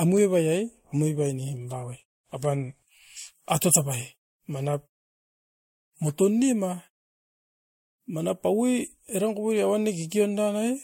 anui bai- e nuibainindau ai. Apan atosapai manap moton nima manap paui eram kopurio awan ne kikion danai